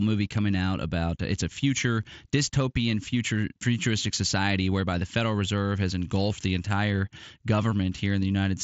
movie coming out about it's a future dystopian future futuristic society whereby the Federal Reserve has engulfed the entire government here in the United